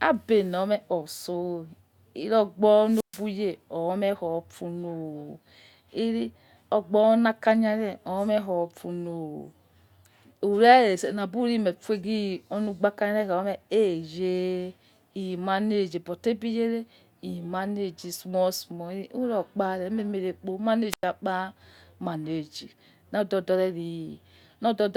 abela oyome oso ogbo lebiye oyema ofulo lai ogbo ola kakha re ome kho fulo ure itse tse na dabi uremi efue ulugbakakha rekhere ome ehye emanage but ebiyere emanage small small uso kpare emerenre rekpo monage akpa maonaga no ododa no ododo